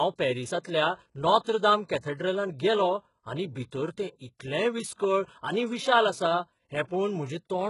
पॅरिसांतल्या Notre Dame कॅथेड्रलांत गेलों आनी भितर तें इतलें विसकळ आनी विशाल आसा हें पळोवन म्हजें तोंड